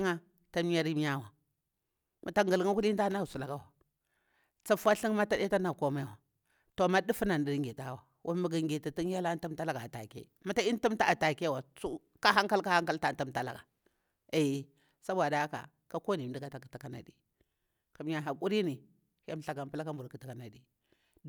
ta myri myhea muta ghal'nya ta naga, sulakawa ta fulta nya ta de ta nalaga sulakawa amma dufuni an dir ghitawa mah gah ghita tun hyel a tumta laga atake mu tadi tum talaga atake wa ka hankal ka hankal ta tumtalaga soda haka ka kowani mda hara hakuri kanya hyel thaku tsan pula kabur hara komadini kamya